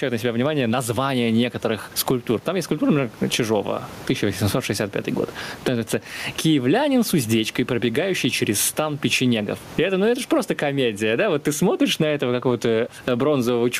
на себя внимание названия некоторых скульптур. Там есть скульптура, например, Чижова, 1865 год. Это называется «Киевлянин с уздечкой, пробегающий через стан печенегов». И это, ну, это же просто комедия, да? Вот ты смотришь на этого какого-то э, бронзового